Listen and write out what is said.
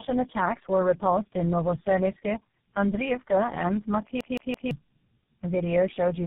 Russian attacks were repulsed in Novoselivsk, Andriivka, and Makiivka. Video showed